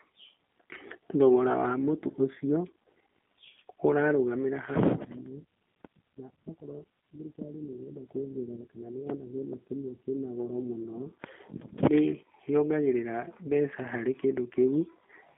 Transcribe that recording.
thogora wa mũtu ũcio ũrarũgamĩra hau, na okorwo thirikari nĩ ĩrenda kuongerera kana nĩ yona kĩndũ kĩmwe kĩna goro mũno, nĩ yongagĩrĩra mbeca harĩ kĩndũ kĩu